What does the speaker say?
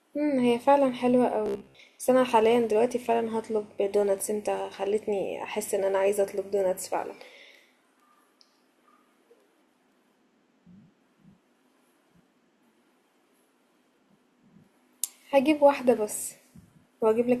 إمم، هي فعلًا حلوة أوي، بس أنا حاليًا دلوقتي فعلًا هاطلب دوناتس، أنت خلّيتني أحس إن أنا عايزة أطلب دوناتس فعلًا، هاجيب واحدة بس وهاجيب لك